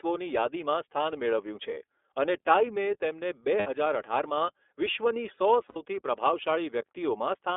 યાદીમાં સ્થાન મેળવ્યું છે અને ટાઈમે તેમને બે હજાર અઢારમાં વિશ્વની સો સૌથી પ્રભાવશાળી વ્યક્તિઓમાં